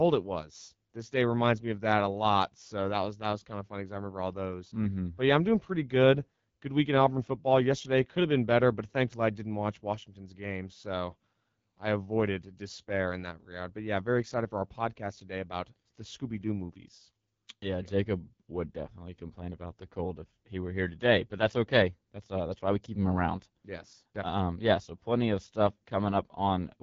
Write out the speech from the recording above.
it was this day reminds me of that a lot. So that was that was kind of funny because I remember all those. Mm-hmm. But yeah, I'm doing pretty good good week in Auburn football yesterday. Could have been better, but thankfully I didn't watch Washington's game, so I avoided despair in that regard. But yeah, very excited for our podcast today about the Scooby Doo movies. Yeah, Jacob would definitely complain about the cold if he were here today, but that's okay. That's uh, that's why we keep him around. Yes, um, definitely. Um, yeah, so plenty of stuff coming up on